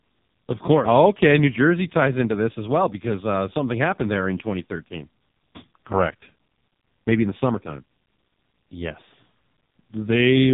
Of course. Oh, okay, New Jersey ties into this as well because uh, something happened there in 2013. Correct. Maybe in the summertime. Yes. They